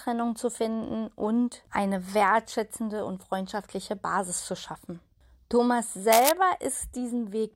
Trennung zu finden und eine wertschätzende und freundschaftliche Basis zu schaffen. Thomas selber ist diesen Weg